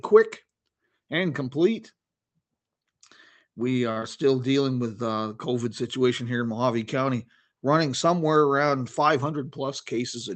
quick and complete. We are still dealing with uh, the COVID situation here in Mohave County, running somewhere around 500 plus cases a